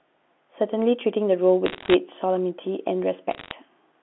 certainly treating the role with great solemnity and respect